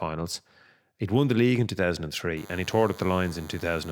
semi-finals, it won the league in 2003 and he tore up the Lions in 2001.